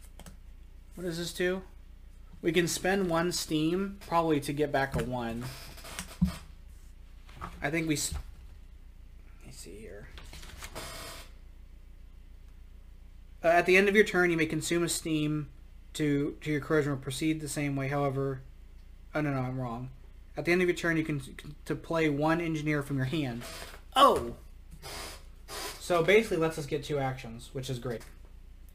what does this do? We can spend one steam probably to get back a one. I think we Uh, at the end of your turn, you may consume a steam to to your corrosion or proceed the same way. However, oh no no, I'm wrong. At the end of your turn, you can to play one engineer from your hand. Oh. So basically, lets us get two actions, which is great.